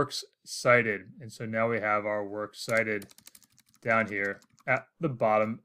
cited. And so now we have our works cited down here at the bottom